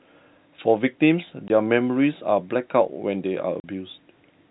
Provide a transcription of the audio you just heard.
for victims their memories are blacked out when they are abused